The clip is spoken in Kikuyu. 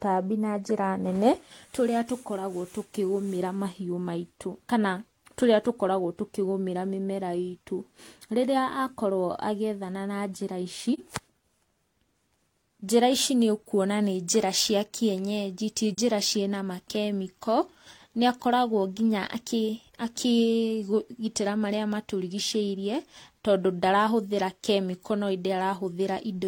tũtambi na njĩra nene tũrĩa tũkoragwo tũkĩgũmĩra mahiũ maitũ kana tũkĩgũmĩra mĩmera itũ. Rĩrĩa akorwo agĩethana na njĩra ici njĩra ici nĩ ũkuona nĩ njĩra cia kĩenyenji ti njĩra ciĩna makemiko, nĩ akoragwo nginya akĩ, akĩgitĩra marĩa matũrigicĩirie tondũ ndarahũthĩra kemiko no ĩndĩ arahũthĩra indo